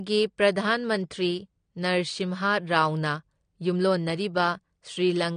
ꯄ꯭ꯔꯙꯥꯟ ꯃꯟꯇ꯭ꯔꯤ ꯅꯔꯁꯤꯝꯍ ꯔꯥꯎꯅ ꯌꯨꯝꯂꯣꯟꯅꯔꯤꯕ ꯁ꯭ꯔꯤ